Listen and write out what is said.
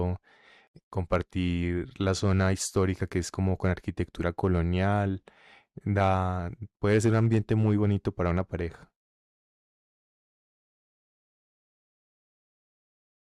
compartir la zona histórica que es como con arquitectura colonial. Da, puede ser un ambiente muy bonito para una pareja.